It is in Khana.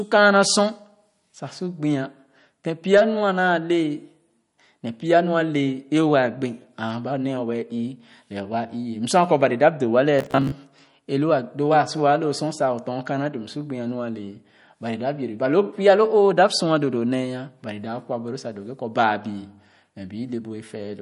kaana sor sa su gbɛa ten pya nu a naa le ne pya nu alɛɛ o waa gbi aaba ne wɛɛ ii lɛe̱ wa ii-ye m sua. Bari dap doo a lɛɛ tan aalo a lo waa sor sa o tɔn kaana dun sor gbea nu alɛɛ. Bari dap ɛrɛ ba loo pya lor o dap sua doo doo nee. Bari dap kwa boro sa doo kɔ baa bii le bu efɛɛloo.